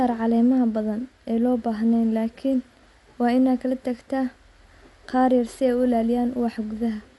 calemaha badan ee loo bahnayn lakin waa ina kala tagtaa qaar yar si ulaaliyaan ubaxa gudaha